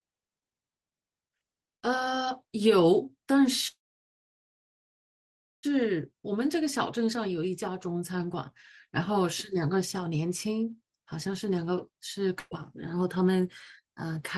呃，有，但是我们这个小镇上有一家中餐馆，然后是两个小年轻，好像是两个是 couple 吧，然后他们嗯、呃开